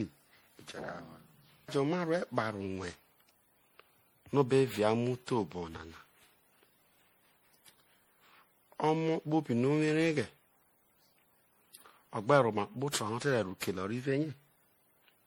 jo̱ awawa ojo ro ma rue kpobi no o be ria umotho bonana omo kpobi no̱ owo areghe o̱ gberomakpoto ha o̱ te̱ ro̱ aro kele oriue rie